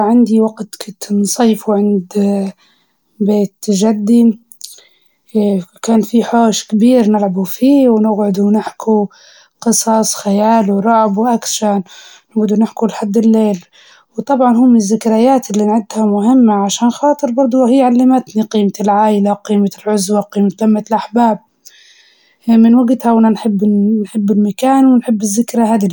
مع بويا ونشري جيلاتي من محل صغير جنب بيتنا، هالذكرى مهمة لانها بتتكلم في براءة الطفولة،